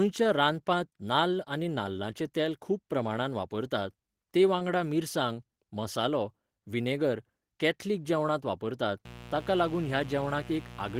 गोंयच्या रांदपांत नाल्ल आनी नाल्लाचें तेल खूब प्रमाणांत वापरतात, तेवांगडा मिरसांग, मसालो, विनेगर, कॅथलिक जेवणांत वापरतात, ताका लागून ह्या जेवणाक एक आगळीच